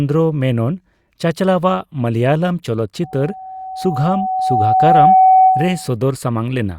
ᱪᱚᱱᱫᱨᱚ ᱢᱮᱱᱚᱱ ᱪᱟᱪᱟᱞᱟᱣᱟᱜ ᱢᱟᱞᱟᱭᱟᱞᱟᱢ ᱪᱚᱞᱚᱛ ᱪᱤᱛᱟᱹᱨ ᱥᱩᱜᱷᱟᱢ ᱥᱩᱜᱷᱟᱠᱟᱨᱟᱢᱼᱨᱮᱭ ᱥᱚᱫᱚᱨ ᱥᱟᱢᱟᱝ ᱞᱮᱱᱟ